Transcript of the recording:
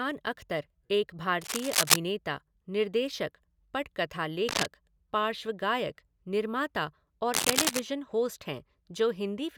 अख्तर एक भारतीय अभिनेता, निर्देशक, पटकथा लेखक, पार्श्व गायक, निर्माता और टेलीविशन होस्ट हैं जो हिंदी